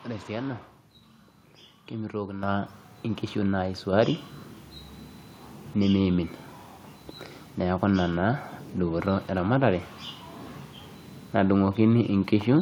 Ore sii ena kemeitoki naa inkishu naa aisuaari nemeeimin. Neaku nena dupoto eramatare nadung'okini inkishu